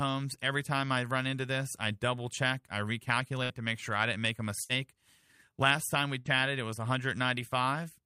homes. Every time I run into this, I double check, I recalculate to make sure I didn't make a mistake. Last time we chatted, it was 195,